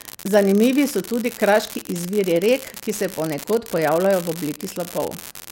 Zanimivi so tudi kraški izviri rek, ki se ponekod pojavljajo v obliki slapov.